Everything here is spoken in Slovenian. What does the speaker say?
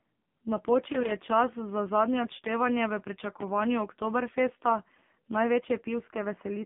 Napočil je čas za zadnje odštevanje v pričakovanju Oktoberfesta, največje pivske veselice